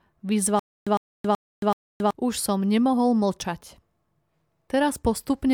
vyzvala Už som nemohol mlčať. Teraz postupne